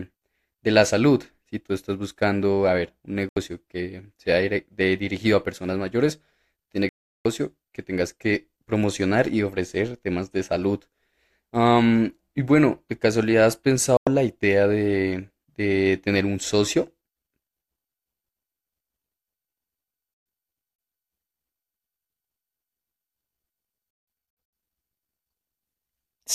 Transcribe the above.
de la salud. Si tú estás buscando, a ver, un negocio que sea dire- de- dirigido a personas mayores, tiene negocio que tengas que promocionar y ofrecer temas de salud. Am, y bueno, ¿de casualidad has pensado la idea de, de tener un socio?